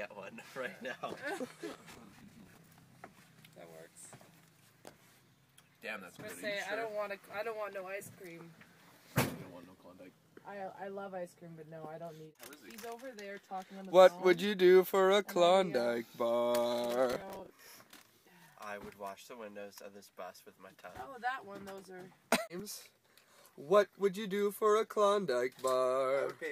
get one right now. Damn, that's I Say, sure? I don't want to. I don't want no ice cream. I don't want no Klondike. I, I love ice cream, but no, I don't need. How is he? He's over there talking on the What phone. would you do for a Klondike bar? I would wash the windows of this bus with my tongue. Oh, that one. Those are. James, what would you do for a Klondike bar? I would pay